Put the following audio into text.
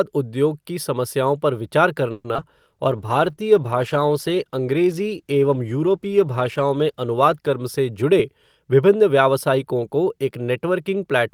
उद्योग की समस्याओं पर विचार करना, और भारतीय भाषाओं से, अंग्रेज़ी, एवं यूरोपीय भाषाओं में अनुवाद कर्म से जुड़े, विभिन्न व्यावसायिकों को, एक नेटवर्किंग प्लेटफ़ार्म